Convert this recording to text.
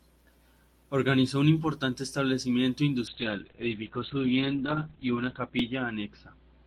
Organizó un importante establecimiento industrial, edificó su vivienda y una capilla anexa.